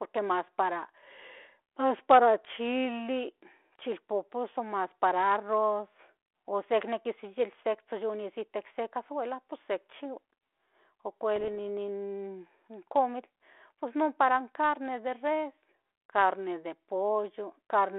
por que mas para chili chilpoposo mas para arroz o sek nekis nekis otsoyonis nika se cashuela pues se ikchihua okel inin in komikl pues non para carne res carne pollo carne